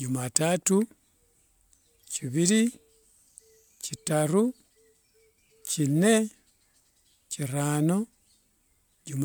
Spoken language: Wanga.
Jumatatu, chiviri, chitaru, chine, chirano,